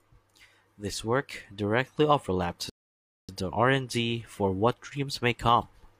This work directly overlapped R and D for "What Dreams May Come".